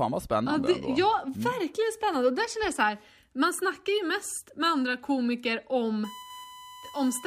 fan vad spännande. Ja, det, ja verkligen spännande. Och där känner jag så här, man snackar ju mest med andra komiker om, om